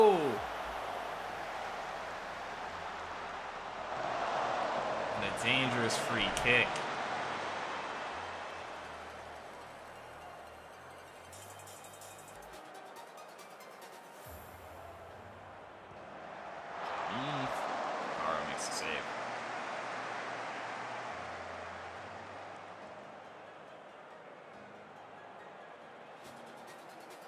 dangerous free kick.